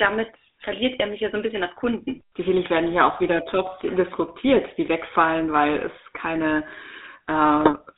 damit verliert er mich ja so ein bisschen als Kunden. Sicherlich werden hier auch wieder Jobs disruptiert, die wegfallen, weil es keine äh,